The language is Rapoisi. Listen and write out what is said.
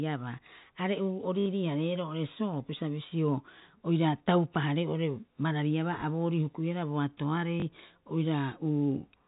barariabaa. Are uu, o riirii- hareero oo'ore soopu sa bisio oira taupa- hareeu oo'ore barariabaa a boorii hukuihara boatoarei, oira uu